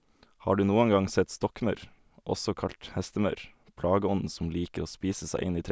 Har du noen gang sett stokkmaur, også kalt hestemaur , plageånden som liker å spise seg inn i